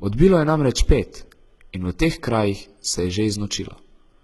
Odbilo je namreč pet in v teh krajih se je že znočilo.